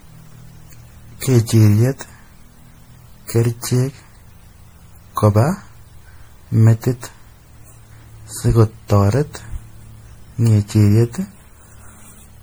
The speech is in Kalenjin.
kechiriet kerichek kopa metit asikotaret kechiriet